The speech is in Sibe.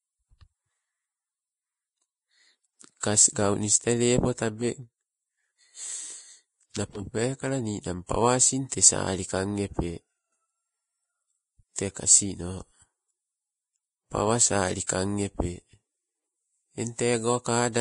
Kas gaunis tee lepo tabeng, napo peekale ninang pawa asing te saali kang epe, te kasino pawa sali kang epe tego kadali